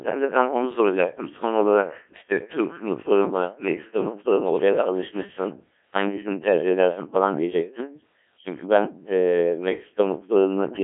ben de tam onu soracaktım. Son olarak işte Türk mutfağı mı, Meksika mutfağı mı? Oraya da alışmışsın. Hangisini tercih edersin falan diyecektim. Çünkü ben e, Meksika mutfağı mı